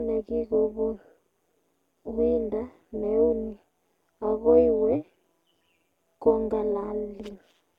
negigobuun uinda neu nii agoiwei kongalaleen